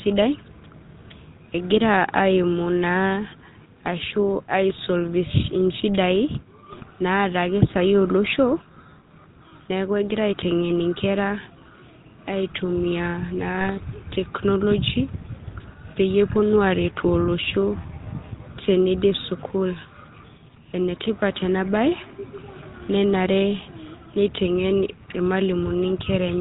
sidai egira aimu naa ashu aisolf ishidai naata ake sai olosho, neaku egira aiteng'en inkera aitumia naa teknoloji peyie epuonu aaretu olosho teneidip sukul. Enetipat enabaye nenare neiteng'en ilmalimuni inkeraenye